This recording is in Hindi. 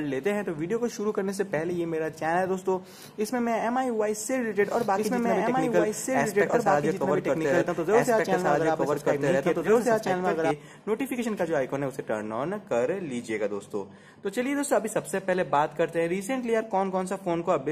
लेते हैं तो वीडियो को शुरू करने से पहले ये मेरा चैनल है दोस्तों इसमें मैं एम आई वाई से रिलेटेड और बाकी जितना भी टेक्निकल एस्पेक्ट है सारा जो कवर करते रहता हूँ तो जरूर से यार चैनल में अगर आपने सब्सक्राइब नहीं किया तो जरूर से सब्सक्राइब करके नोटिफिकेशन का जो आइकॉन है उसे टर्न ऑन कर लीजिएगा दोस्तों तो चलिए दोस्तों अभी सबसे पहले बात करते हैं रिसेंटली यार कौन कौन सा फोन को अपडेट